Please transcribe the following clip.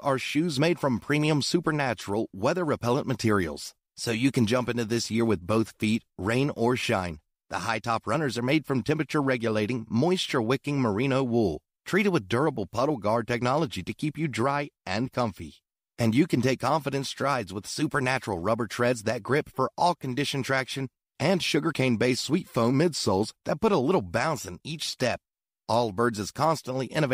are shoes made from premium supernatural weather repellent materials. So you can jump into this year with both feet, rain or shine. The high top runners are made from temperature regulating, moisture wicking merino wool, treated with durable puddle guard technology to keep you dry and comfy. And you can take confident strides with supernatural rubber treads that grip for all condition traction and sugarcane based sweet foam midsoles that put a little bounce in each step. Allbirds is constantly innovating